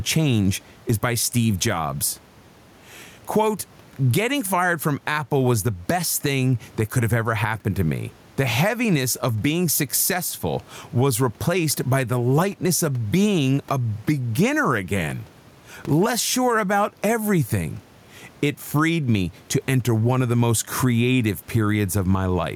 change is by Steve Jobs. Quote, Getting fired from Apple was the best thing that could have ever happened to me. The heaviness of being successful was replaced by the lightness of being a beginner again, less sure about everything. It freed me to enter one of the most creative periods of my life